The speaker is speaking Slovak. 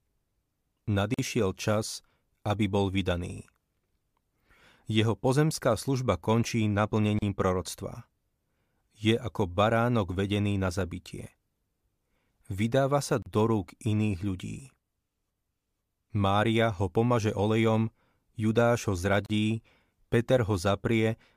Nadišiel čas, aby bol vydaný. Jeho pozemská služba končí naplnením proroctva. Je ako baránok vedený na zabitie. Vydáva sa do rúk iných ľudí. Mária ho pomaže olejom, Judáš ho zradí Peter ho zaprie